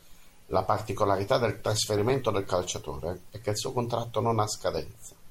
La particolarità del trasferimento del calciatore è che il suo contratto non ha scadenza.